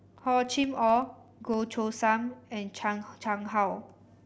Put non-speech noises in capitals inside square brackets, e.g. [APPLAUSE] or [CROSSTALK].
Hor Chim Or Goh Choo San and Chan [NOISE] Chang How